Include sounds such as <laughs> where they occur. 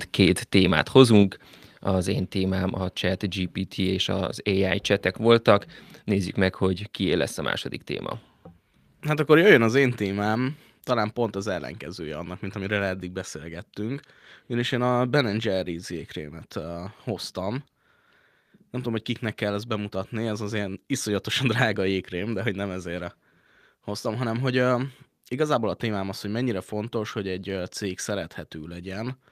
két témát hozunk, az én témám a chat GPT és az AI csetek voltak. Nézzük meg, hogy ki lesz a második téma. Hát akkor jöjjön az én témám, talán pont az ellenkezője annak, mint amire eddig beszélgettünk. Ugyanis én a Ben Jerry's jégkrémet uh, hoztam. Nem tudom, hogy kiknek kell ezt bemutatni, ez az ilyen iszonyatosan <laughs> drága jégkrém, de hogy nem ezért hoztam, hanem hogy uh, igazából a témám az, hogy mennyire fontos, hogy egy cég szerethető legyen,